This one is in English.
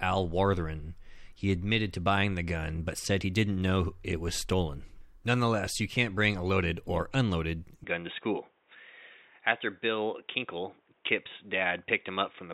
Al Warthen, he admitted to buying the gun but said he didn't know it was stolen. Nonetheless, you can't bring a loaded or unloaded gun to school. After Bill Kinkel, Kip's dad, picked him up from the